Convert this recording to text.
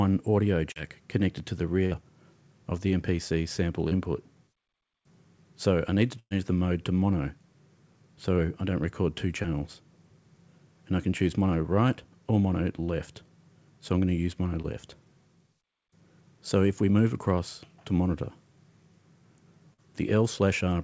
one audio jack connected to the rear of the MPC sample input. So I need to change the mode to mono, so I don't record two channels. And I can choose mono right or mono left. So I'm going to use my left. So if we move across to monitor, the L slash R